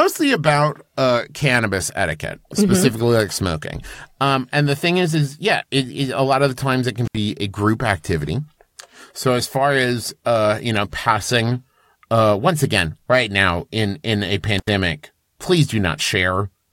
mostly about uh, cannabis etiquette, mm-hmm. specifically mm-hmm. like smoking. Um, and the thing is, is yeah, it, it, a lot of the times it can be a group activity. So as far as uh, you know, passing uh, once again, right now in in a pandemic, please do not share